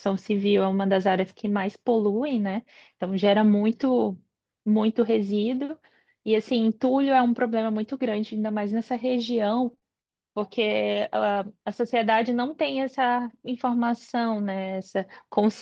civil é uma das áreas que mais poluem, né? Então gera muito, muito resíduo. E assim, entulho é um problema muito grande, ainda mais nessa região, porque a, a sociedade não tem essa informação, né? Essa